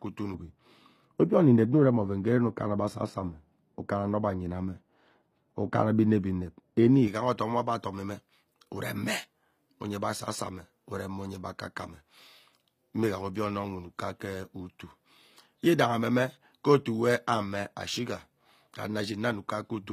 utuu unuki obie ono inep nne uren oven ghee ven ukama be asaso mme ukama ano be anyiname ukanna ivpevi inep any ighaha any odom gbee agbee adomime uremme, urememe uyee be asasome ureme uyee be akakame mme ighaha obio ono nwe iduuk kaeke utuu uidaha mme ke otou we ashiga reono ashin mme anuk kaeke